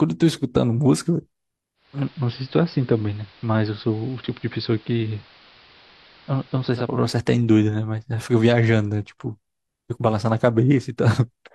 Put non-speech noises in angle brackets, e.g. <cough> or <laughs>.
quando eu tô escutando música, eu não não sei se tu é assim também, né? Mas eu sou o tipo de pessoa que. Eu não eu não sei se a palavra certa é em doida, né? Mas eu fico viajando, né? Tipo, fico balançando a cabeça e tal. <laughs>